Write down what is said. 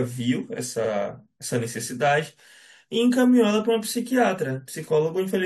viu essa, essa necessidade e encaminhou ela para uma psiquiatra. Psicólogo,